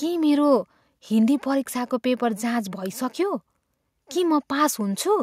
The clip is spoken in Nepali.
के मेरो हिन्दी परीक्षाको पेपर जाँच भइसक्यो? के म पास हुन्छु?